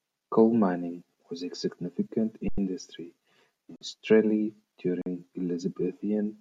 Coal mining was a significant industry in Strelley during Elizabethan